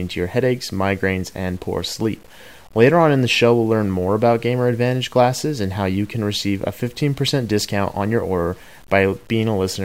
to your headaches, migraines, and poor sleep. Later on in the show, we'll learn more about Gamer Advantage glasses and how you can receive a 15% discount on your order by being a listener